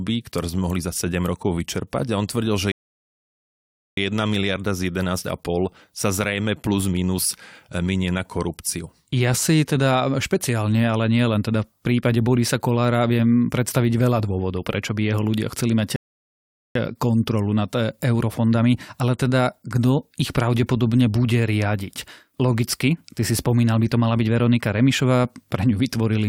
ktoré sme mohli za 7 rokov vyčerpať a on tvrdil, že 1 miliarda z 11,5 sa zrejme plus minus e, minie na korupciu. Ja si teda špeciálne, ale nie len teda v prípade Borisa Kolára viem predstaviť veľa dôvodov, prečo by jeho ľudia chceli mať e, kontrolu nad e, eurofondami, ale teda kto ich pravdepodobne bude riadiť. Logicky, ty si spomínal, by to mala byť Veronika Remišová, pre ňu vytvorili